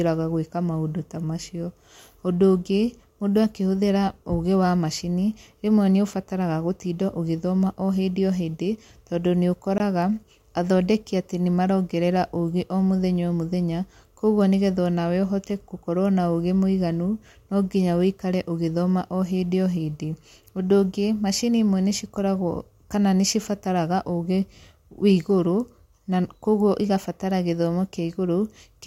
gwĩka maũndũ ta macio. Ũndũ ũngĩ mũndũ akĩhũthira ũgĩ wa macini, rĩmwe nĩ ũbataraga gũtinda ũgĩthoma o hĩndĩ o hĩndĩ, tondũ nĩũkoraga athondeki atĩ nĩ marongerera ũgĩ o mũthenya o mũthenya. Kogwo nĩgetha onawe ũhote gũkorwo na ũgĩ mũiganũ, no nginya ũikare ũgĩthoma o hĩndĩ o hĩndĩ. Ũndũ ũngĩ macini imwe nĩcikoragwo kana nĩcibataraga ũgĩ wĩigũrũ, kogwo igabatara gĩthomo kĩa igũrũ